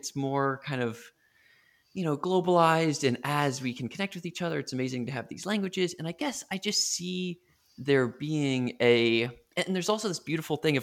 gets more kind of you know globalized and as we can connect with each other it's amazing to have these languages and i guess i just see there being a and there's also this beautiful thing of